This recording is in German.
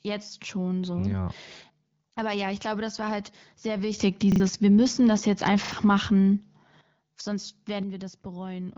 jetzt schon so. Ja. Aber ja, ich glaube, das war halt sehr wichtig, dieses, wir müssen das jetzt einfach machen, sonst werden wir das bereuen.